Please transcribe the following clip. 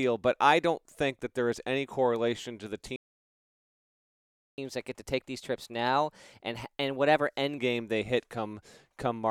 deal. But I don't think that there is any correlation to the teams that get to take these trips now and and whatever end game they hit come come